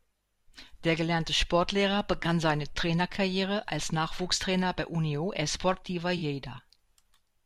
Der gelernte Sportlehrer begann seine Trainerkarriere als Nachwuchstrainer bei Unió Esportiva Lleida.